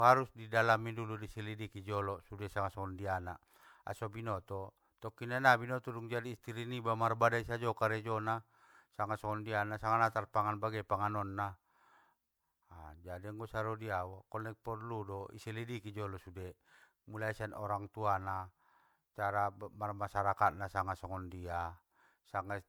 harus di dalami dulu di selidiki jolo sude sanga songondiana, aso binoto, tokkinnai na binoto dung jadi istiri niba marbadai sajo karejona, sanga songondiana sanga natarpanagan bage panganonna. Jadi anggo saro diau, angkon lek porludo i selidiki jolo sude, mulai sian orang tuana, cara marmasarakat na sanga songondia, sanga